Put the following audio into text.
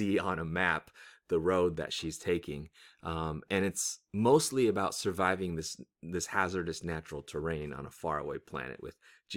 on a map the road that she's taking, um, and it's mostly about surviving this this hazardous natural terrain on a faraway planet with